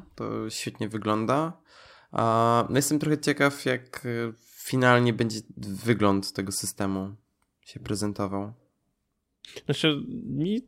to świetnie wygląda. No jestem trochę ciekaw, jak finalnie będzie wygląd tego systemu się prezentował. Znaczy, mi